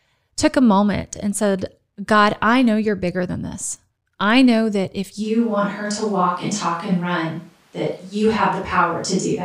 took a moment and said, God, I know you're bigger than this. I know that if you want her to walk and talk and run, that you have the power to do